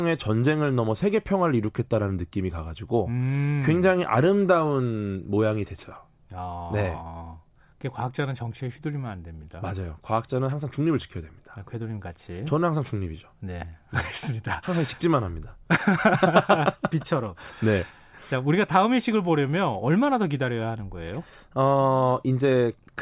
통해 전쟁을 넘어 세계 평화를 이룩했다라는 느낌이 가가지고 음. 굉장히 아름다운 모양이 되죠. 아. 네. 과학자는 정치에 휘둘리면 안 됩니다. 맞아요. 과학자는 항상 중립을 지켜야 됩니다. 아, 궤도 같이. 저는 항상 중립이죠. 네, 알겠습니다. 항상 직지만 합니다. 빛처럼 네. 자, 우리가 다음 일식을 보려면 얼마나 더 기다려야 하는 거예요? 어, 이제